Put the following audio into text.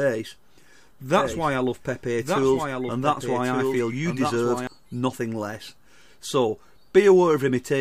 base. That's why I love Pepe Tools and that's why I feel you deserve nothing less. So be aware of